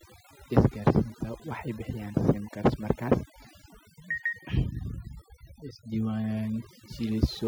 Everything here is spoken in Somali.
isgaarsiinta waxay bixiyaan sim card markaad isdiiwaangeliso